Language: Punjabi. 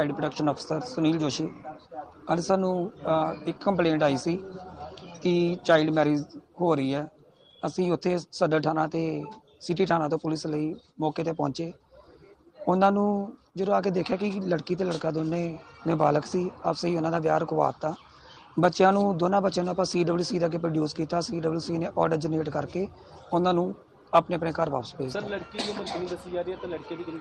ਪ੍ਰੋਟੈਕਸ਼ਨ ਅਫਸਰ ਸੁਨੀਲ ਜੋਸ਼ੀ ਅੱਜ ਸਾਨੂੰ ਇੱਕ ਕੰਪਲੇਂਟ ਆਈ ਸੀ ਕਿ ਚਾਈਲਡ ਮੈਰਿਜ ਹੋ ਰਹੀ ਹੈ ਅਸੀਂ ਉੱਥੇ ਸਦਰ ਥਾਣਾ ਤੇ ਸਿਟੀ ਥਾਣਾ ਤੋਂ ਪੁਲਿਸ ਲਈ ਮੌਕੇ ਤੇ ਪਹੁੰਚੇ ਉਹਨਾਂ ਨੂੰ ਜਦੋਂ ਆ ਕੇ ਦੇਖਿਆ ਕਿ ਲੜਕੀ ਤੇ ਲੜਕਾ ਦੋਨੇ ਨੇ ਬਾਲਕ ਸੀ ਆਪਸੇ ਹੀ ਉਹਨਾਂ ਦਾ ਵਿਆਹ ਰੁਕਵਾਤਾ ਬੱਚਿਆਂ ਨੂੰ ਦੋਨਾਂ ਬੱਚਿਆਂ ਨੂੰ ਆਪਾਂ ਸੀਡਬਲਯੂਸੀ ਦਾ ਕੇ ਪ੍ਰੋਡਿਊਸ ਕੀਤਾ ਸੀਡਬਲਯੂਸੀ ਨੇ ਆਰਡਰ ਜਨਰੇਟ ਕਰਕੇ ਉਹਨਾਂ ਨੂੰ ਆਪਣੇ ਆਪਣੇ ਘਰ ਵਾਪਸ ਭੇਜ ਸਰ ਲੜਕੀ ਦੀ ਉਮਰ ਕਿੰਨੀ ਦੱਸੀ ਜਾ ਰਹੀ ਹੈ ਤੇ ਲੜਕੇ ਦੀ ਕਿੰਨੀ